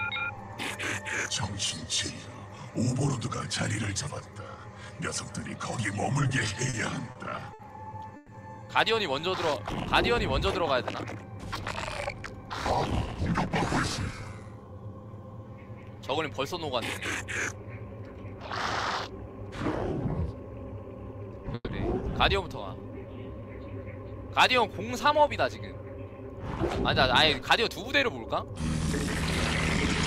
정신체 오보로드가 자리를 잡았다. 녀석들이 거기 머물게 해야 한다. 가디언이 먼저 들어 가디언이 먼저 들어가야 되나? 아, 저거는 벌써 녹았네. 가디언부터 가 가디언 035이다 지금 아니 나 아예 가디언 두 부대를 볼까